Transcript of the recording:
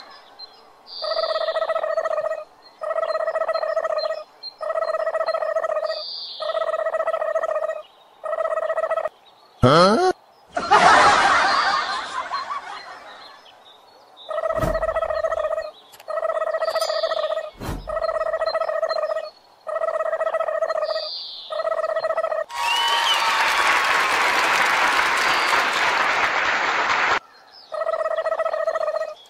Huh?